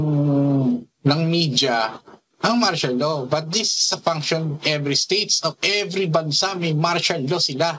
ng media ang martial law. But this is a function every states, of every bansa, may martial law sila.